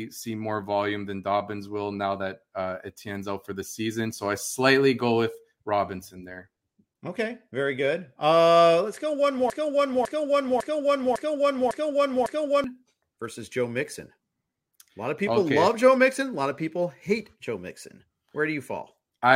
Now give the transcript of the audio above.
see more volume than Dobbins will now that uh, Etienne's out for the season. So I slightly go with Robinson there. Okay, very good. Uh, let's go one more versus Joe Mixon. A lot of people okay. love Joe Mixon. A lot of people hate Joe Mixon. Where do you fall? I,